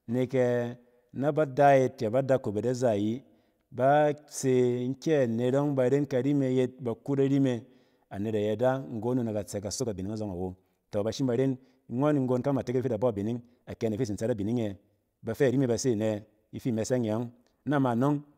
Nek ɛ-na ba da yit kɛ ba dakop yit aza ayi ba se kɛ anet ↄng ba ren kari me yet bakut ari me, anet da yada nggon wu nɛ ka tsɛ bas ok abining azↄng awo. Tↄ ba shim ba ren ngↄn nggon kamatek e fi idi bↄ abining, akɛ ne fi itsin tsɛt abining e yɛ? Bafɛ ari me ba se anɛ? Ifi imɛsɛng e ↄng. Na ma anↄng,